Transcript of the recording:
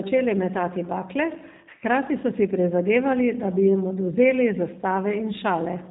začeli metati bakle, hkrati so si prizadevali, da bi jim odvzeli zastave in šale.